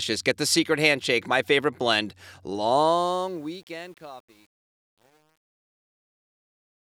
Get the secret handshake, my favorite blend, Long Weekend coffee. More weekend, please.